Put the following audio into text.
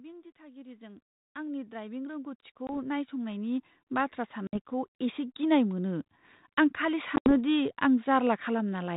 दिथागिरिजों आंनि ड्राइभिं रोंगौथिखौ नायसंनायनि बाथ्रा साननायखौ एसे गिनाय मोनो। आं खालि सानो दि आं जारला खालामना